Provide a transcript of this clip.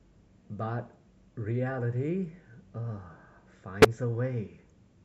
but reality uh finds a way